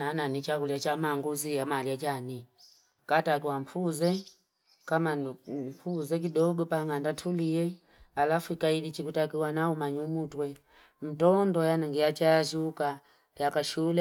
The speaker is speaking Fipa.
na naanichakulia cha maanguzi yamalechani kata akiwa mfunze. kama ni mfunze kidogo mpaka ang'anda tulie alafu kaili chikutakiwe nao manyunyu tuwe ntoondo yani ngeachaazuka yakashula